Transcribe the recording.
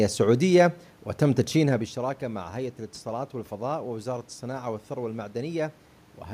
سعودية وتم تدشينها بالشراكة مع هيئة الاتصالات والفضاء ووزارة الصناعة والثروة المعدنية